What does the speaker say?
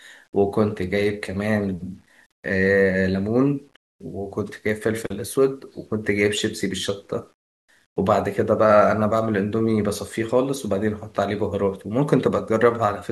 وكنت جايب كمان آه، ليمون وكنت جايب فلفل أسود وكنت جايب شيبسي بالشطة وبعد كده بقى انا بعمل اندومي بصفيه خالص وبعدين احط عليه بهارات وممكن تبقى تجربها على